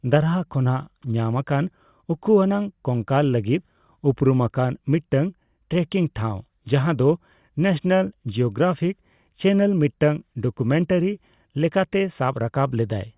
ᱫᱟᱨᱦᱟ ᱠᱷᱚᱱᱟᱜ ᱧᱟᱢ ᱟᱠᱟᱱ ᱩᱠᱩ ᱟᱱᱟᱜ ᱠᱚᱝᱠᱟᱞ ᱞᱟᱹᱜᱤᱫ ᱩᱯᱨᱩᱢ ᱟᱠᱟᱱ ᱢᱤᱫᱴᱟᱝ ᱴᱨᱮᱠᱤᱝ ᱴᱷᱟᱣ, ᱡᱟᱦᱟᱸ ᱫᱚ ᱱᱮᱥᱱᱮᱞ ᱡᱤᱭᱳᱜᱨᱟᱯᱷᱤᱠ ᱪᱮᱱᱮᱞ ᱢᱤᱫᱴᱟᱝ ᱰᱚᱠᱩᱢᱮᱱᱴᱟᱨᱤ ᱞᱮᱠᱟᱛᱮ ᱥᱟᱵ ᱨᱟᱠᱟᱵ ᱞᱮᱫᱟᱭ ᱾